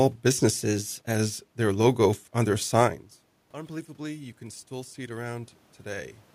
businesses as their logo on their signs. Unbelievably, you can still see it around today,